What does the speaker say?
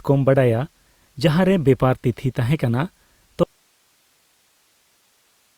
ᱠᱚᱢ ᱵᱟᱰᱟᱭᱟ ᱡᱟᱸᱦᱟ ᱨᱮ ᱵᱮᱯᱟᱨ ᱛᱷᱤᱛᱤ ᱛᱟᱦᱮᱸ ᱠᱟᱱᱟ, ᱛᱚᱵᱮ ᱚᱯᱷᱤᱥᱨᱮ